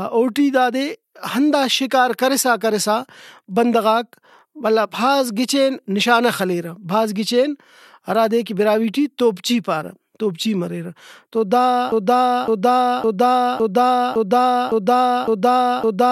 اوٹی دادے ہندا شکار کرسا کرسا بندغاک ولا بھاز گچین نشانہ خلیرہ بھاز گچین ہرادے براہوئی ٹی توپچی پارہ تو پچی مریرہ تو دا